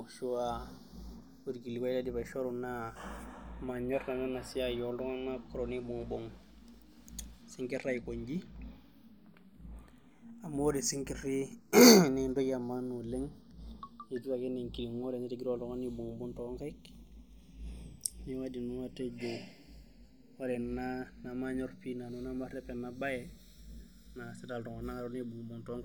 ashua orkilikwai laidim aishoru naa, manyor nanu enasiai oltung'anak otoni aibung'bung' isinkirr aikoji, amu ore osinkirri nentoki emaana oleng, etiu ake enenkiring'o tenetigira oltung'ani aibung'bung' tonkaik, neku kaidim nanu atejo ore ena nemanyor pi nanu nemarrep enabae, naasita iltung'anak atoni aibung'bung tonkaik